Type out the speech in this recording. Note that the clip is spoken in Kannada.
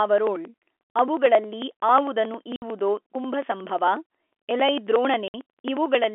ಆವರೊಳ್ ಅವುಗಳಲ್ಲಿ ಆವುದನು ಈವುದೊ ಕುಂಭಸಂಭವಾ ಎಲೈ ದ್ರೋಣನೆ ಇವುಗಳಲ್ಲಿ